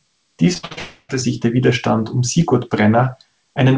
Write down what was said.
Diesmal scharte sich der Widerstand um Sigurd Brenna, einen